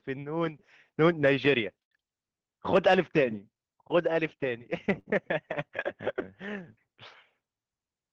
النون نون نيجيريا خد ألف تاني خد ألف تاني